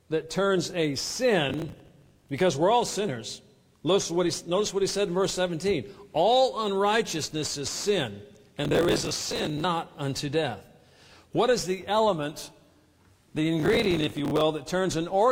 that turns a sin, because we're all sinners? Notice what, he, notice what he said in verse 17 All unrighteousness is sin, and there is a sin not unto death. What is the element, the ingredient, if you will, that turns an